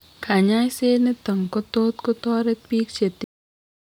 Kanyaiset niton kotot kotoret biik chetinye